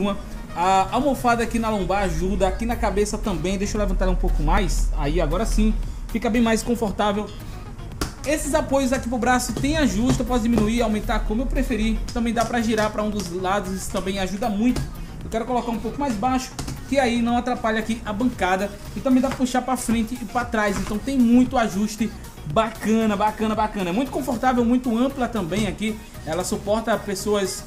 alguma. A almofada aqui na lombar ajuda, aqui na cabeça também. Deixa eu levantar um pouco mais. Aí agora sim, fica bem mais confortável. Esses apoios aqui pro braço tem ajuste, pode diminuir, aumentar como eu preferir. Também dá para girar para um dos lados, isso também ajuda muito. Eu quero colocar um pouco mais baixo, que aí não atrapalha aqui a bancada. E também dá para puxar para frente e para trás, então tem muito ajuste bacana, bacana, bacana. Muito confortável, muito ampla também aqui. Ela suporta pessoas